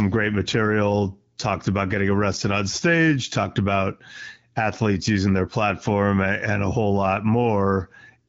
great material, talked about getting arrested on stage, talked about athletes using their platform, and a whole lot more.